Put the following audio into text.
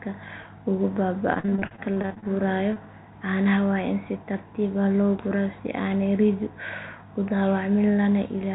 uga baaba’aan marka la guraayo caanaha waa in si tartiib ah loo guraa si aanay ri’du u dhaawacmin lana